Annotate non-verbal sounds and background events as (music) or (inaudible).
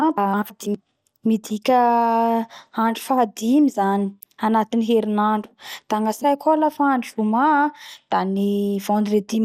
da andro fahadimy amy herinandro da gnatsaiko ao lafa andro zoma da ny (unintelligible) vendredi